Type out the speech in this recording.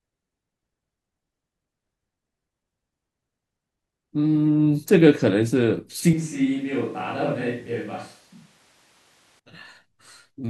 嗯，这个可能是信息没有达到那边吧。